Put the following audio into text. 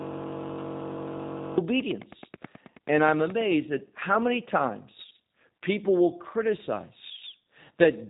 Salvation obedience. And I'm amazed at how many times people will criticize that